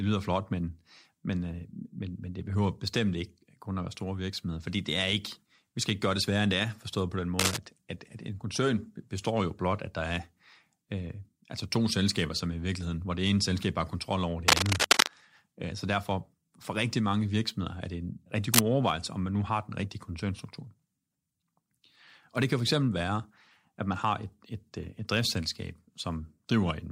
lyder flot, men, men, øh, men, men det behøver bestemt ikke kun at være store virksomheder, fordi det er ikke, vi skal ikke gøre det sværere, end det er, forstået på den måde, at, at, at en koncern består jo blot, at der er øh, altså to selskaber, som i virkeligheden, hvor det ene selskab har kontrol over det andet. Øh, så derfor, for rigtig mange virksomheder, er det en rigtig god overvejelse, om man nu har den rigtige koncernstruktur. Og det kan fx være, at man har et, et, øh, et driftsselskab, som driver en,